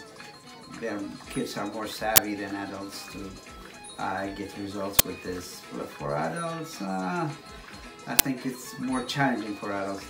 their kids are more savvy than adults to uh, get results with this. But for adults, uh, I think it's more challenging for adults